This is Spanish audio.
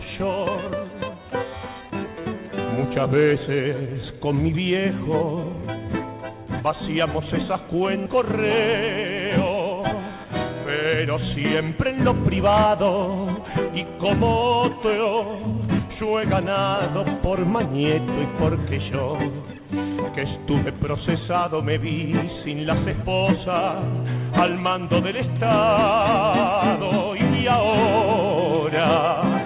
offshore. Muchas veces con mi viejo vaciamos esas cuentas correo, pero siempre en lo privado y como te yo he ganado por mañeto y porque yo que estuve procesado me vi sin las esposas al mando del Estado y ahora